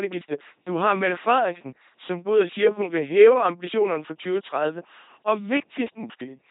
sprøjtegifte. Du har Mette Frederiksen, som går ud og siger, at hun vil hæve ambitionerne for 2030. Og vigtigst måske,